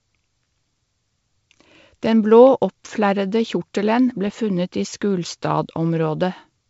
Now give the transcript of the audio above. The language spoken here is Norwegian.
Den blå oppflerrede kjortelen ble funnet i Skulstadområdet.